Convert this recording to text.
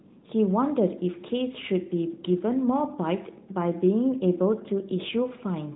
he wondered if case should be given more bite by being able to issue fines